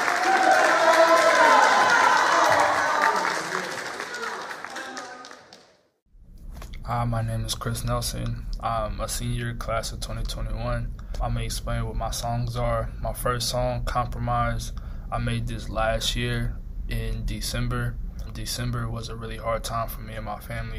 senior class of 2021. I'm gonna explain what my songs are. My first song, Compromise, I made this last year in December. December was a really hard time for me and my family.